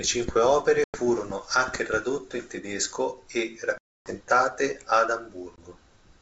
cinque opere furono anche tradotte in tedesco e rappresentate ad Amburgo.